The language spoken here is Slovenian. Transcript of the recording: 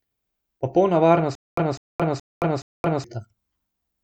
Popolna varnost spleta.